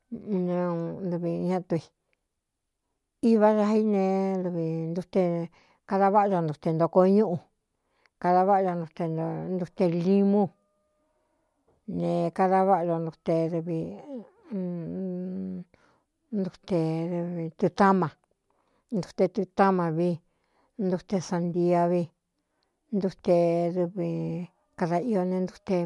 dvi ñátu i iva daíne dvi ntu te kada váꞌa do ntute ntoko ñúꞌu kada váꞌa ñ ntute limú ne kada váꞌ netutama ntute tutama vi ntute santia vi ntute dvi kada íō ne ntte